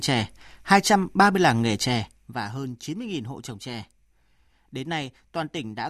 chè, 230 làng nghề chè và hơn 90.000 hộ trồng chè. Đến nay, toàn tỉnh đã